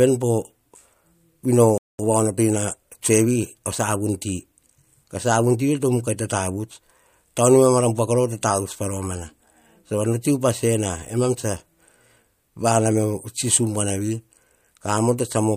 veni, po va onoto a tsoe vi, a savum ti, ka savun ti to kita tavuts, taunima na buak rova to tavuts. Te upas ena, emam tsa vanao em po sum buanavi. Ka amoto tsam